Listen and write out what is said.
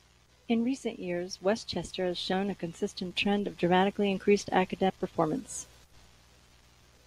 In recent years, Westchester has shown a consistent trend of dramatically increased academic performance.